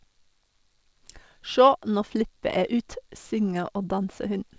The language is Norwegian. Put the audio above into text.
- Sjå, no flippe æ ut, synger og danser hun.